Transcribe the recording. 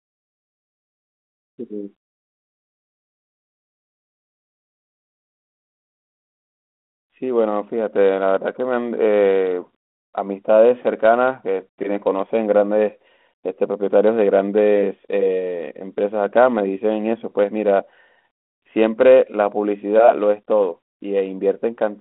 Sí. Sí, bueno, fíjate, la verdad que me han, eh, amistades cercanas que tienen, conocen grandes este, propietarios de grandes eh, empresas acá me dicen eso, pues mira, siempre la publicidad lo es todo y eh, invierten